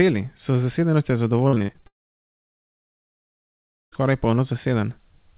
Hoteli so z zasedenostjo zadovoljni, skoraj polno zaseden.